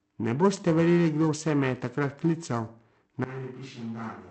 Ne boste verjeli, kdo vse me je takrat klical, naj ne pišem dalje.